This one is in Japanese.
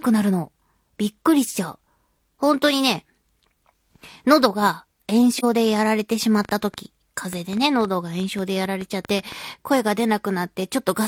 くなるの。びっくりしちゃう。本当にね、喉が炎症でやられてしまった時、風邪でね、喉が炎症でやられちゃって、声が出なくなってちょっとガ